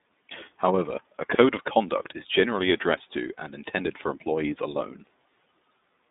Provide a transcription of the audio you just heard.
However, a code of conduct is generally addressed to and intended for employees alone.